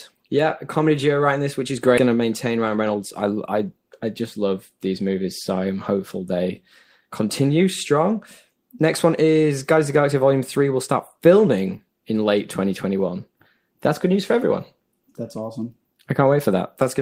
Yeah, a comedy duo writing this, which is great. going to maintain Ryan Reynolds. I, I, I just love these movies, so I'm hopeful they continue strong. Next one is Guardians of the Galaxy Volume 3 will start filming in late 2021. That's good news for everyone. That's awesome. I can't wait for that. That's going